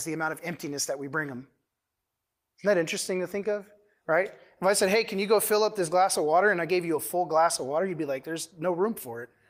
the amount of emptiness that we bring Him. Isn't that interesting to think of? Right? If I said, hey, can you go fill up this glass of water, and I gave you a full glass of water, you'd be like, there's no room for it.